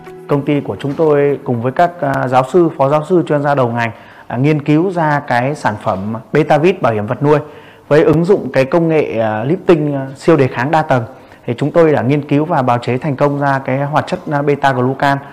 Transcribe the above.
Công ty của chúng tôi cùng với các à, giáo sư, phó giáo sư chuyên gia đầu ngành à, nghiên cứu ra cái sản phẩm Betavit bảo hiểm vật nuôi với ứng dụng cái công nghệ à, lifting siêu đề kháng đa tầng thì chúng tôi đã nghiên cứu và bào chế thành công ra cái hoạt chất beta glucan